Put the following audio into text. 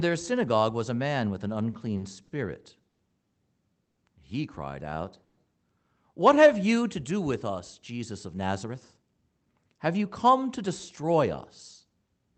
their synagogue was a man with an unclean spirit. He cried out, What have you to do with us, Jesus of Nazareth? Have you come to destroy us?